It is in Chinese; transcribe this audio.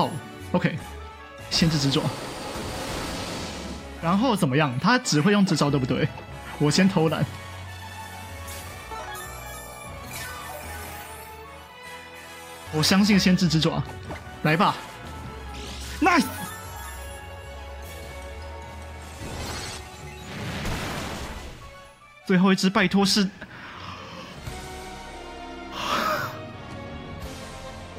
哇。OK，先知之爪，然后怎么样？他只会用这招，对不对？我先偷懒，我相信先知之爪，来吧，Nice，最后一只，拜托是，